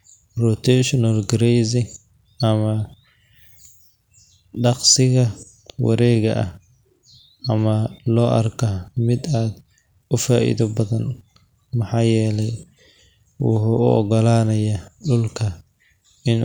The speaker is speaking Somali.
rotational grazing amah daqsika wareegayo amah lo arkah mid utaitha bathan waxayeelay waxu u ogalayana dulka